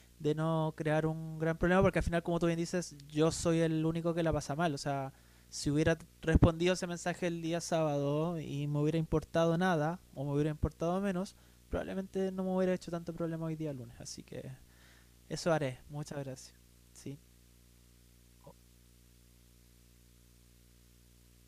de no crear un gran problema, porque al final, como tú bien dices, yo soy el único que la pasa mal. O sea, si hubiera respondido ese mensaje el día sábado y me hubiera importado nada, o me hubiera importado menos, probablemente no me hubiera hecho tanto problema hoy día lunes. Así que eso haré. Muchas gracias. Sí.